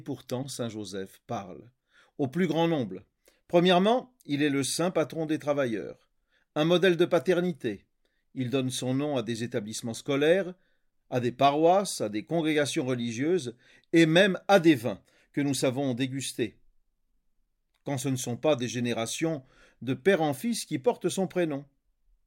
pourtant, Saint Joseph parle, au plus grand nombre. Premièrement, il est le saint patron des travailleurs, un modèle de paternité. Il donne son nom à des établissements scolaires, à des paroisses, à des congrégations religieuses, et même à des vins que nous savons déguster. Quand ce ne sont pas des générations de père en fils qui portent son prénom.